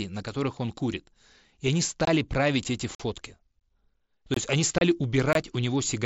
на которых он курит. И они стали править эти фотки. То есть они стали убирать у него